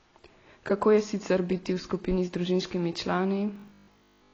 Kako je sicer biti v skupini z družinskimi člani?